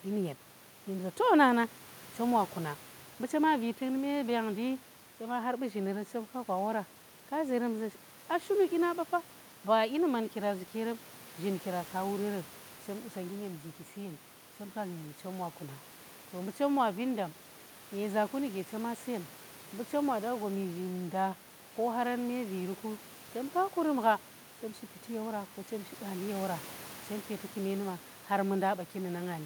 nu, yen nyem za yo chem wa kuna, mbu choma vi tuk nu me bengndi yema khar bu zhinerem chem ka gwa wora kazerem za shinu dyina ba fa, ba dyi nu mankira zuki yerem zhinkira ka wu rerem, chem ka zunyem za chemwa kuna, mbu chem wa ven daam nyeza ku nuge chema suyen mbu chem wadu a gwami zhin nda ko haranmeviriku chem ka kurum gha chem shi piti ye wora ko chem shi qaandi ye wora, chem peeta kume numa, har munda baki nu nanga ni,